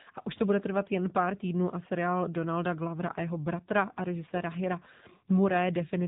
a už to bude trvat jen pár týdnů a seriál Donalda Glavra a jeho bratra a režiséra Hira Muré definitivně